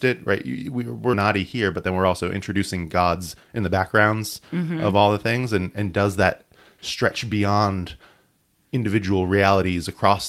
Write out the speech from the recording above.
it, right? We, are Illuminati here, but then we're also introducing gods in the backgrounds mm-hmm. of all the things. And, and does that stretch beyond individual realities across